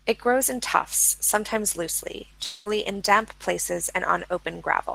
It grows in tufts, sometimes loosely, generally in damp places and on open gravel.